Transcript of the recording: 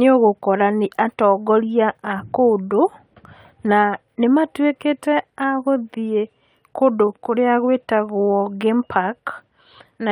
nĩũgũkora nĩ atongoria a kũndũ, na nĩmatwĩkĩte agũthi kũndũ kũrĩa gwĩtagwo game park na